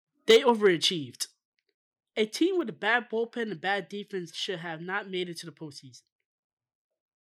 They overachieved a team with a bad bullpen and bad defense should have not made it to the postseason.